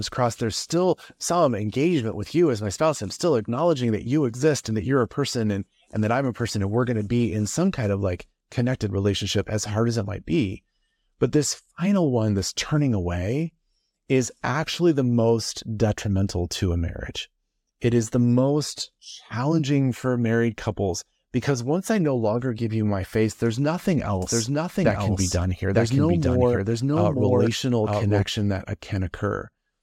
crossed there's still some engagement with you as my spouse i'm still acknowledging that you exist and that you're a person and and that i'm a person and we're going to be in some kind of like connected relationship, as hard as it might be. But this final one, this turning away, is actually the most detrimental to a marriage. It is the most challenging for married couples because once I no longer give you my face, there's nothing else that can be done here. There's no more uh, relational connection that uh, can occur.